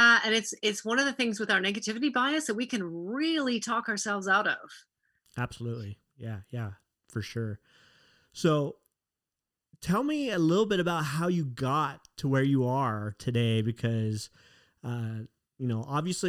and it's it's one of the things with our negativity bias that we can really talk ourselves out of absolutely yeah yeah for sure so tell me a little bit about how you got to where you are today because uh, you know obviously